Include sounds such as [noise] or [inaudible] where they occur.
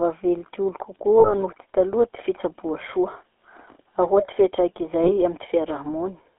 velo ty olo kokoa noho ty taloha ty fitsaboa soa. [noise] Ahoa ty fiatraik'izay amy fiarahamony?